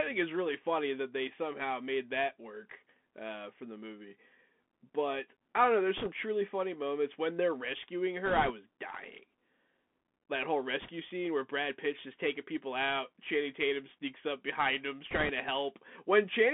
think mm-hmm. is really funny that they somehow made that work uh, for the movie. But I don't know. There's some truly funny moments when they're rescuing her. I was dying. That whole rescue scene where Brad Pitt's just taking people out, Channing Tatum sneaks up behind him, trying to help. When Channing